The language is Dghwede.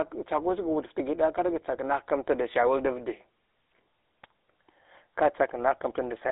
chaku chga wud fta giva kad ga chak nah kamta dga sawil da vde aka’a chak nah kamfa nda